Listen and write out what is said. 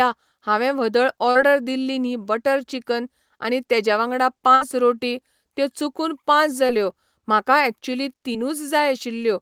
हांवें व्हदळ ऑर्डर दिल्ली न्ही बटर चिकन आनी तेज्या वांगडा पांच रोटी त्यो चुकून पांच जाल्यो म्हाका एक्चुली तिनूच जाय आशिल्ल्यो